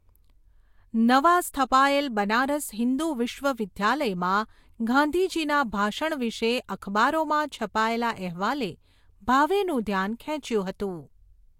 નવા સ્થપાયેલ બનારસ હિંદુ વિશ્વવિદ્યાલયમાં ગાંધીજીના ભાષણ વિશે અખબારોમાં છપાયેલા અહેવાલે ભાવેનું ધ્યાન ખેંચ્યું હતું.